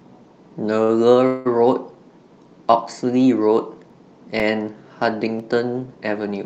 Nallur Road Oxley Road and Huddington Avenue